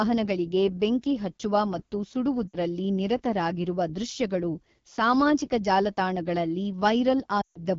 ವಾಹನಗಳಿಗೆ ಬೆಂಕಿ ಹಚ್ಚುವ ಮತ್ತು ಸುಡುವುದರಲ್ಲಿ ನಿರತರಾಗಿರುವ ದೃಶ್ಯಗಳು ಸಾಮಾಜಿಕ ಜಾಲತಾಣಗಳಲ್ಲಿ ವೈರಲ್ ಆಗಿದ್ದವು.